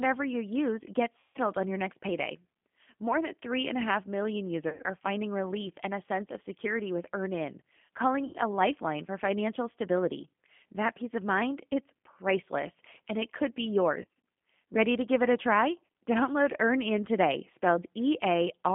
whatever you use gets settled on your next payday. More than 3.5 million users are finding relief and a sense of security with EarnIn, calling a lifeline for financial stability. That peace of mind, it's priceless, and it could be yours. Ready to give it a try? Download EarnIn today, spelled E A